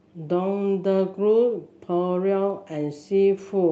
Deodeok Gui Pulao and seafood